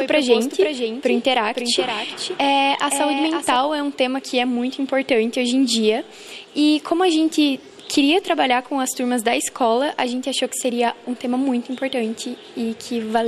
proposto para a gente, para o Interact, é, a saúde mental é um tema que é muito importante hoje em dia e como a gente queria trabalhar com as turmas da escola, a gente achou que seria um tema muito importante e que valeria